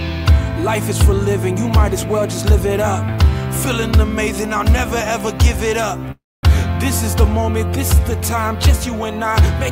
Life is for living, you might as well just live it up. Feeling amazing, I'll never ever give it up. This is the moment, this is the time, just you and I